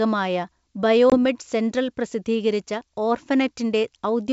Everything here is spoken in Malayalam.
ഭാഗമായ ബയോമെഡ് സെൻട്രൽ പ്രസിദ്ധീകരിച്ച ഓർഫനെറ്റിന്റെ